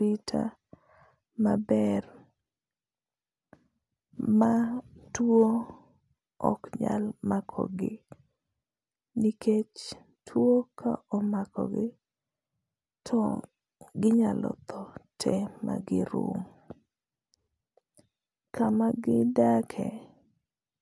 arita maber, ma two oknyal mako gi, nikech two ka omakogi to ginyalo tho te magirum. Kama gidake,